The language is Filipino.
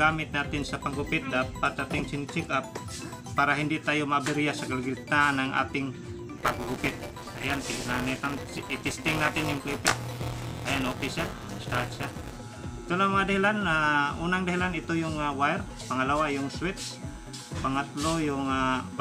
magamit natin sa panggupit dapat ating sinicheck up para hindi tayo maberya sa kalagitnaan ng ating paggupit ayan tignan natin itesting natin yung clipper ayan okay siya start siya ito lang mga dahilan uh, unang dahilan ito yung uh, wire pangalawa yung switch pangatlo yung uh,